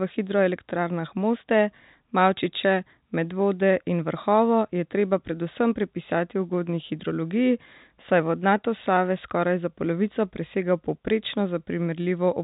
v hidroelektrarnah Moste, Mavčiče, Medvode in Vrhovo je treba predvsem pripisati ugodni hidrologiji, saj vodnatost Save skoraj za polovico presega povprečno za primerljivo